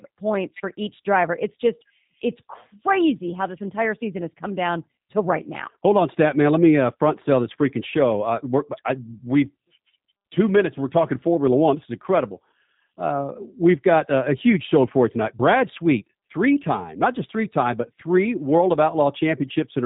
points for each driver. It's just, it's crazy how this entire season has come down to right now. Hold on, stat man. Let me uh, front sell this freaking show. Uh, I, we've two minutes. We're talking Formula One. This is incredible. Uh, we've got a, a huge show for you tonight. Brad Sweet, three time, not just three time, but three World of Outlaw championships in a